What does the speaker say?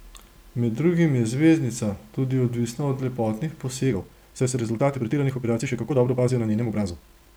Med drugim je zvezdnica tudi odvisna od lepotnih posegov, saj se rezultati pretiranih operacij še kako dobro opazijo na njenem obrazu.